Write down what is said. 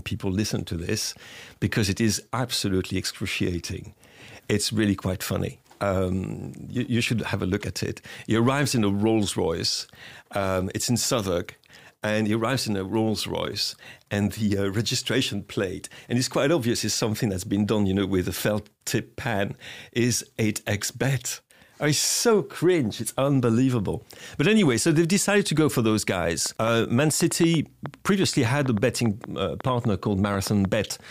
people listen to this because it is absolutely excruciating. It's really quite funny. Um, you, you, should have a look at it. He arrives in a Rolls Royce. Um, it's in Southwark and he arrives in a Rolls Royce, and the uh, registration plate, and it's quite obvious, it's something that's been done, you know, with a felt tip pen, is 8x bet. I uh, it's so cringe. It's unbelievable. But anyway, so they've decided to go for those guys. Uh, Man City previously had a betting uh, partner called Marathon Bet.